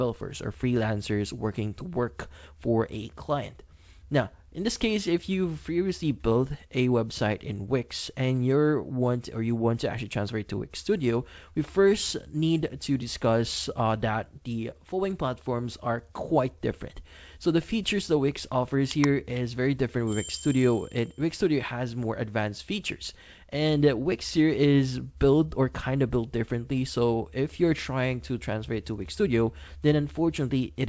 developers or freelancers working to work for a client. Now, in this case, if you've previously built a website in Wix and you want or you want to actually transfer it to Wix Studio, we first need to discuss uh, that the following platforms are quite different. So the features that Wix offers here is very different with Wix Studio. It, Wix Studio has more advanced features, and Wix here is built or kind of built differently. So if you're trying to transfer it to Wix Studio, then unfortunately it